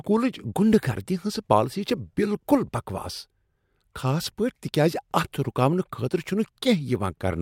سکولٕچ غنڈہ گردی ہنٛز پالیسی چھ بالکل بکواس خاص پٲٹھۍ تکیاز اتھ رکاونہٕ خٲطرٕ چھنہٕ کیٚنہہ یوان کرنہٕ۔